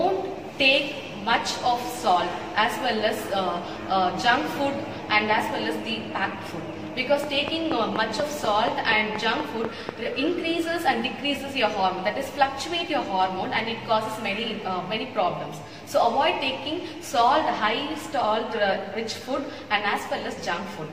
don't take much of salt as well as uh, uh, junk food and as well as the packed food because taking uh, much of salt and junk food increases and decreases your hormone that is fluctuate your hormone and it causes many uh, many problems so avoid taking salt high salt uh, rich food and as well as junk food